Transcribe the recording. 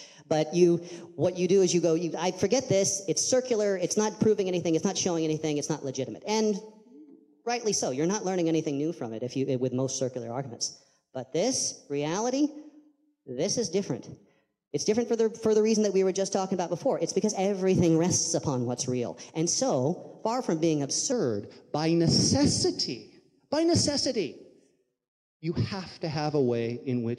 But you, what you do is you go, you, I forget this, it's circular, it's not proving anything, it's not showing anything, it's not legitimate. And rightly so, you're not learning anything new from it if you, with most circular arguments. But this reality, this is different. It's different for the, for the reason that we were just talking about before. It's because everything rests upon what's real. And so, far from being absurd, by necessity, by necessity, you have to have a way in